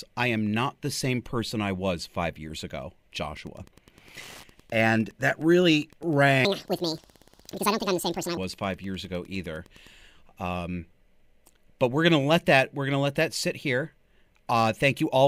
I am not the same person I was five years ago, Joshua. And that really rang with me because I don't think I'm the same person I was five years ago either. Um, but we're gonna let that we're gonna let that sit here. Uh, thank you all